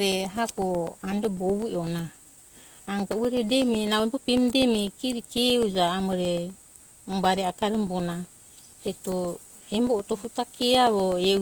ehako ando bovu ona anga uere pemi nau umbuto demi demi kiri ke uja amore umbari akari kogo nae to embo otofu ta ke avo e